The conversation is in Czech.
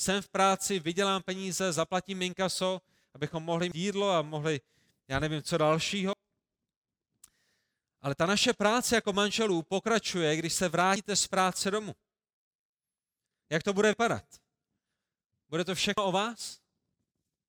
jsem v práci, vydělám peníze, zaplatím inkaso, abychom mohli jídlo a mohli, já nevím, co dalšího. Ale ta naše práce jako manželů pokračuje, když se vrátíte z práce domů. Jak to bude vypadat? Bude to všechno o vás?